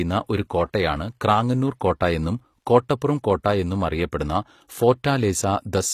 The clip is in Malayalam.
ഒരു കോട്ടയാണ് ക്രാങ്ങനൂർ കോട്ട എന്നും കോട്ടപുറം കോട്ട എന്നും അറിയപ്പെടുന്ന ഫോർട്ടാലേസാ ദ